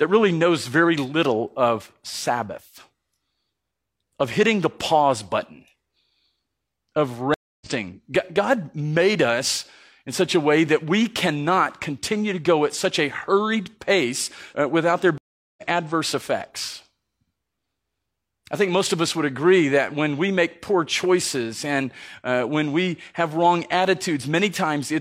that really knows very little of Sabbath, of hitting the pause button, of resting. God made us in such a way that we cannot continue to go at such a hurried pace uh, without there being adverse effects. I think most of us would agree that when we make poor choices and uh, when we have wrong attitudes, many times